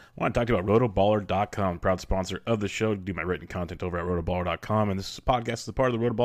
want to talk to you about rotoballer.com, proud sponsor of the show. I do my written content over at rotoballer.com, and this podcast is a part of the Rotoballer